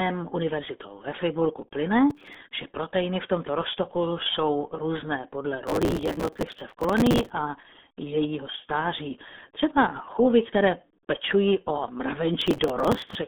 univerzitou ve Friburku plyne, že proteiny v tomto roztoku jsou různé podle rolí jednotlivce v kolonii a jejího stáří. Třeba chůvy, které pečují o mravenčí dorost,